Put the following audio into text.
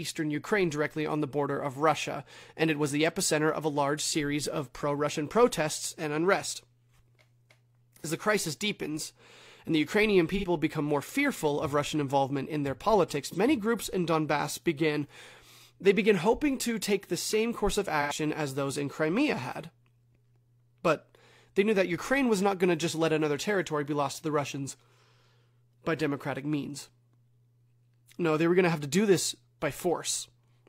eastern Ukraine directly on the border of Russia, and it was the epicenter of a large series of pro Russian protests and unrest. As the crisis deepens and the Ukrainian people become more fearful of Russian involvement in their politics, many groups in Donbass began they begin hoping to take the same course of action as those in Crimea had. But they knew that Ukraine was not going to just let another territory be lost to the Russians by democratic means. No, they were going to have to do this by force.